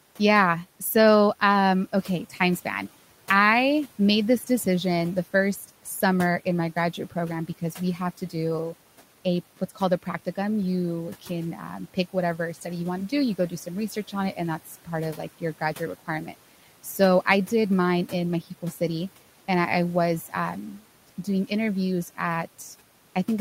yeah so um okay time span I made this decision the first summer in my graduate program because we have to do a what's called a practicum. You can um, pick whatever study you want to do. You go do some research on it, and that's part of like your graduate requirement. So I did mine in Mexico City, and I, I was um, doing interviews at I think